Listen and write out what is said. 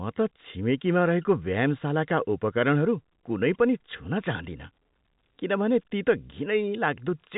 त छिमेकीमा रहेको व्यायामशालाका उपकरणहरू कुनै पनि छुन चाहँदिनँ किनभने ती त घिनैलाग्दो